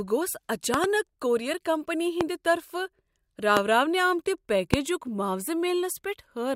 گوس اچانک courier company ہندۍ طرفہٕ راوراونہ آمتہ پیکجُک معاوضہٕ میلنس پیٹھ